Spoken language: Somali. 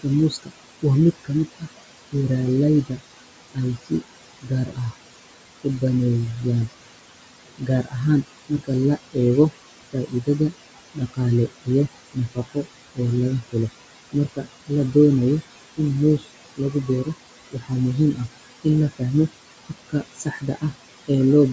muuska waa mid ka mid ah beeralayda ay si gaar ah u daneeyaan, gaar ahaan marka la eego faa’iidada dhaqaale iyo nafaqo ee laga helo. Marka la doonayo in muus lagu beero, waxaa muhiim ah in la fahmo habka saxda ah ee loo